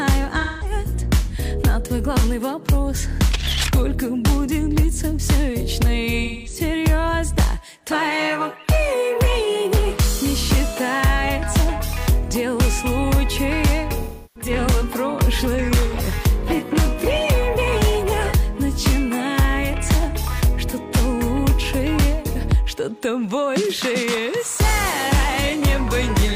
знаю ответ на твой главный вопрос Сколько будет длиться все вечно и всерьез Да, твоего имени не считается Дело случаев, дело прошлое что больше Серое небо,